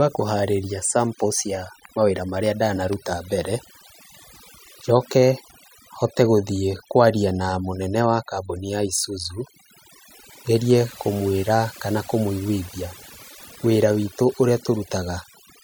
kũharĩria sample cia mawĩra marĩa ndanaruta mbere, njoke hote gũthiĩ kwaria na mũnene wa kambuni ya ISUZU, ngerie kũmwĩra kana kũmũiguithia wĩra witũ ũrĩa tũrutaga